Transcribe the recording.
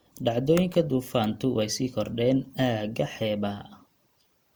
Dhacdooyinka duufaantu way sii kordheen aagga xeebaha.